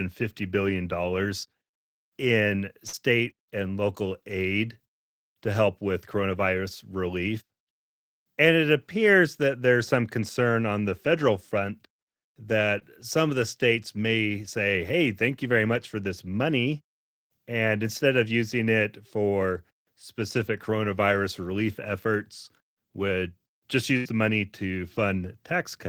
billion in state and local aid to help with coronavirus relief. And it appears that there's some concern on the federal front that some of the states may say, hey, thank you very much for this money, and instead of using it for specific coronavirus relief efforts, would just use the money to fund tax